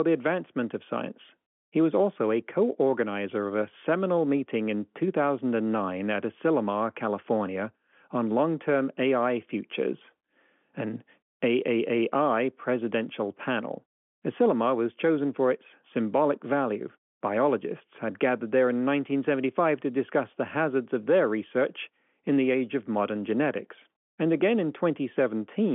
the Advancement of Science. He was also a co organizer of a seminal meeting in 2009 at Asilomar, California, on long term AI futures, an AAAI presidential panel. Asilomar was chosen for its symbolic value Biologists had gathered there in 1975 to discuss the hazards of their research in the age of modern genetics. And again in 2017,